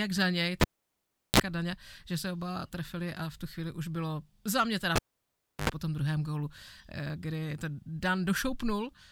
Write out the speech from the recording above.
jak za něj, tak Marka Daně, že se oba trefili a v tu chvíli už bylo za mě teda po tom druhém gólu, eh, kdy ten Dan došoupnul